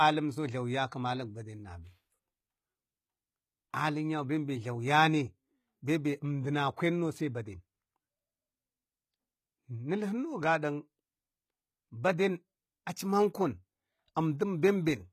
alum so jlamiya keman bade nabe, agane raiko alamso jlawiya kama alək baden. alən yau benbe jlawiyane bebe əmdənakwen azam sai baden. Nulhunno gadang baden achiman kon əmdan. Benben